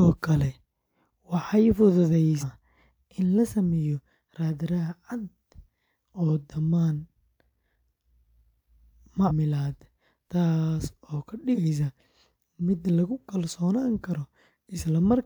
kale waxay fududaysaa in la sameeyo raad-raac cad oo dhammaan macaamilada, taasoo ka dhigaysa mid lagu kalsoonaan karo isla